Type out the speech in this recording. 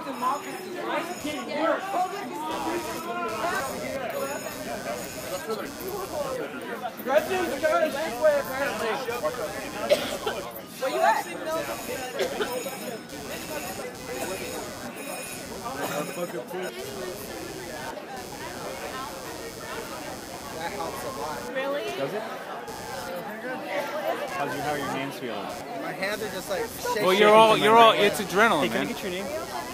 democracy. Gretchen's going this way, apparently. Where you at? That helps a lot. Really? Does it? How's your, how are your hands feeling? My hands are just like shaking. Well, you're all, you're all, it's adrenaline, hey, can man. can I get your name?